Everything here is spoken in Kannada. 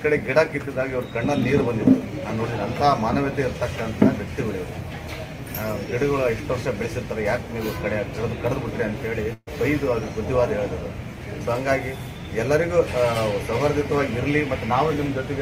ಕಡೆ ಗಿಡ ಕಿತ್ತಿದಾಗ ಇವ್ರ ಕಣ್ಣಲ್ಲಿ ನೀರು ಬಂದಿದ್ದರು ನಾನು ನೋಡಿದ ಅಂಥ ಮಾನವೀಯತೆ ಇರ್ತಕ್ಕಂಥ ವ್ಯಕ್ತಿಗಳು ಇವರು ಗಿಡಗಳು ಎಷ್ಟು ವರ್ಷ ಬೆಳೆಸಿರ್ತಾರೆ ಯಾಕೆ ನೀವು ಕಡೆ ಕರೆದು ಕರೆದು ಬಿಟ್ರಿ ಅಂತೇಳಿ ಬೈದು ಅವ್ರಿಗೆ ಬುದ್ಧಿವಾದ ಹೇಳಿದರು ಸೊ ಹಂಗಾಗಿ ಎಲ್ಲರಿಗೂ ಸೌಹಾರ್ದಯುತವಾಗಿ ಇರಲಿ ಮತ್ತು ನಾವು ನಿಮ್ಮ ಜೊತೆಗೆ